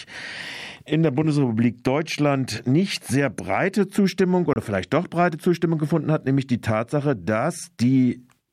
in der Bundesrepublik Deutschland nicht sehr breite Zustimmung oder vielleicht doch breite Zustimmung gefunden hat, nämlich die Tatsache, dass die